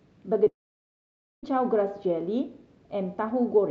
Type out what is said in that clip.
begedil Chow Grass Jelly and Tauhu Goreng